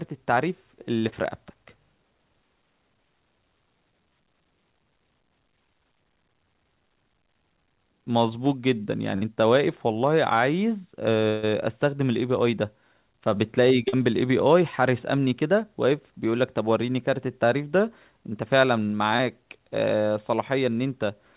التعريف اللي في رقبتك مظبوط جدا يعني انت واقف والله عايز آه، استخدم الاي بي اي ده فبتلاقي جنب الاي بي اي حارس امني كده واقف بيقول لك طب وريني كارت التعريف ده انت فعلا معاك آه، صلاحية ان انت